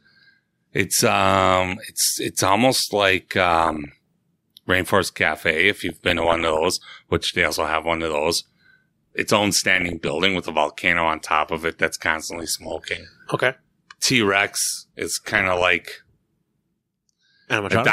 it's um, it's it's almost like um, Rainforest Cafe if you've been to one of those, which they also have one of those. Its own standing building with a volcano on top of it that's constantly smoking. Okay. T Rex is kind of like a